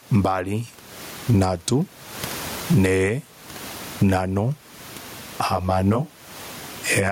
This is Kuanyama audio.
mbali nhatu nhee nhano hamano heyali